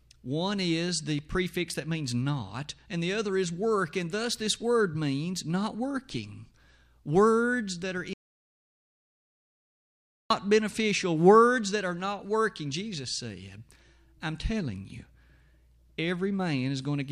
One is the prefix that means not, and the other is work, and thus this word means not working. Words that are not beneficial, words that are not working, Jesus said. I'm telling you, Every man is going to